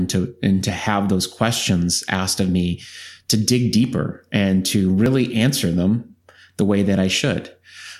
and to and to have those questions asked of me to dig deeper and to really answer them the way that I should.